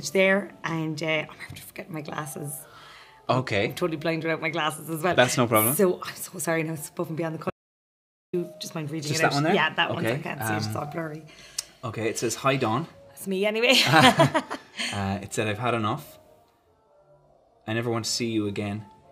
there, and uh, I'm after forgetting my glasses. Okay. I'm totally blind without my glasses as well. That's no problem. So I'm so sorry now, it's above and beyond the call you just mind reading just it that out? One there? Yeah, that okay. one. I can't um, see, it's all blurry. Okay, it says, Hi, Dawn. That's me anyway. uh, it said, I've had enough. I never want to see you again.